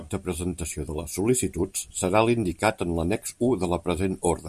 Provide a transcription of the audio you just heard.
de presentació de les sol·licituds serà l'indicat en l'annex u de la present orde.